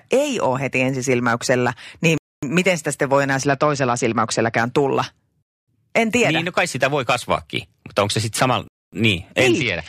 ei ole heti ensisilmäyksellä, niin miten sitä sitten voi enää sillä toisella silmäykselläkään tulla? En tiedä. Niin, no kai sitä voi kasvaakin. Mutta onko se sitten sama? Niin, en niin. tiedä.